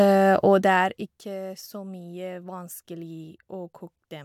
Og det er ikke så mye vanskelig å kok dem.